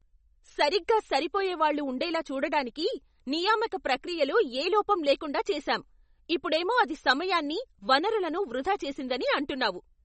సరిగ్గా సరిపోయేవాళ్ళు ఉండేలా చూడడానికి నియామక ప్రక్రియలో ఏ లోపం లేకుండా చేసాం, ఇప్పుడేమో అది సమయాన్ని, వనరులను వృధా చేసిందని అంటున్నావు.